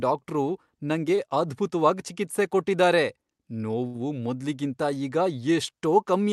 doctor ನಂಗೆ ಅದ್ಭುತ್ವಾಗ್ ಚಿಕಿತ್ಸೆ ಕೊಟ್ಟಿದ್ದಾರೆ, ನೋವು ಮೊದ್ಲಿಗಿಂತ ಈಗ ಎಷ್ಟೋ ಕಮ್ಮಿ